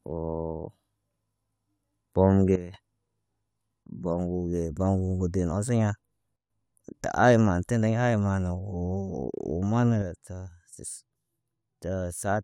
woo tom ge, boŋgu ge boŋgu gotin osiɲa. Ta aayman təndəŋg hay maan woo, maan rəta səs. Tə saat